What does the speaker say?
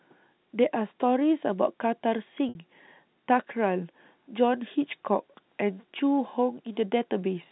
There Are stories about Kartar Singh Thakral John Hitchcock and Zhu Hong in The Database